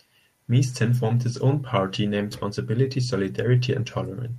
Mestan formed his own party, named Responsibility, Solidarity and Tolerance.